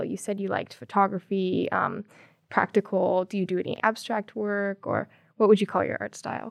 You said you liked photography, um, practical. Do you do any abstract work, or what would you call your art style?